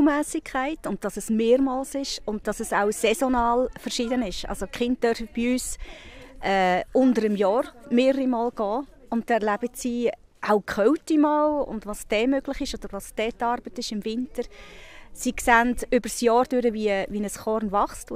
Regelmäßigkeit und dass es mehrmals ist und dass es auch saisonal verschieden ist. Also Kinder dürfen bei uns äh, unter einem Jahr mehrere Mal gehen und erleben sie auch die Kälte mal und was da möglich ist oder was dort Arbeit ist im Winter. Sie sehen über das Jahr durch, wie, wie ein Korn wächst,